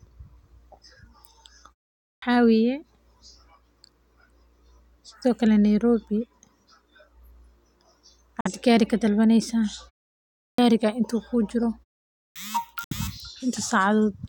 waxaa waye sido kale Nairobi aad gaari ka dalbaneysa intuu kuu jiro